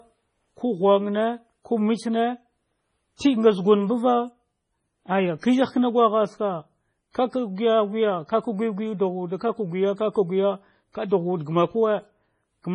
ku ghman ku mbetsane ti nga zu gum mbaka, aya kinaz vana ghaha ska, kaka guye guya kaka guya dughaga wude gamakwe,